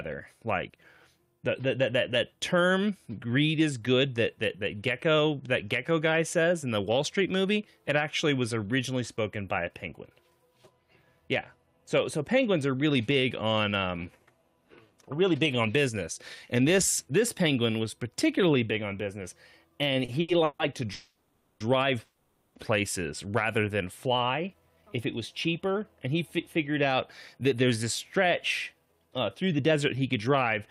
Like the, that, that, that term greed is good that, that, that Gekko that Gekko guy says in the wall street movie it actually was originally spoken by a penguin yeah so so penguins are really big on um, really big on business and this this penguin was particularly big on business and he liked to drive places rather than fly if it was cheaper and he figured out that there's this stretch uh, through the desert he could drive,